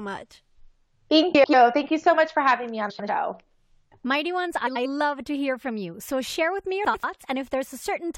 much. Thank you. Thank you so much for having me on the show. Mighty Ones, I love to hear from you. So share with me your thoughts, and if there's a certain